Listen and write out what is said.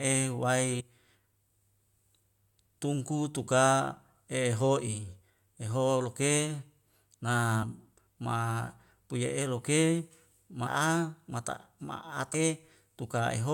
wai tungku tuka eho'i eho loke na ma puye eloke ma a mata ma ata e tuka